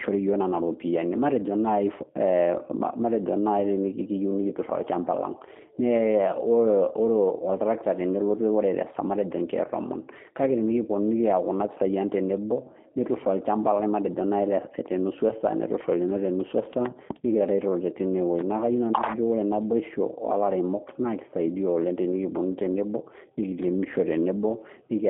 keishori yoo nena iropiyiani, matejo nai tenekiyeu nikiturr olchamba lang'. Naa ore oltarakta tenelotu ore tesaa matejo nkeek tomon kake tenikiponu nikiyau kuna mpisai aang' tenebo neturr olchamba lang' matejo nai tenusu esaa ashu tenusu esaa niketa ereteto teineweji, naaku kayeu nanu najo ore naboisho oolarenok naa keisaidia oleng tenikiponu temebo nikiremisho tenebo, nikias